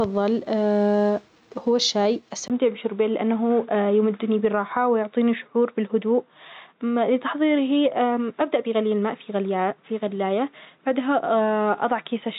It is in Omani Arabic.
المفضل هو الشاي. أستمتع بشربه لأنه يمدني بالراحة ويعطيني شعور بالهدوء. لتحضيره أبدأ بغلي الماء في غلاه-في غلاية. بعدها أضع كيس